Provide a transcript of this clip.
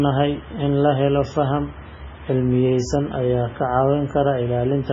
xunahay, in la helo faham cilmiyeysan ayaa kaa caawin kara ilaalinta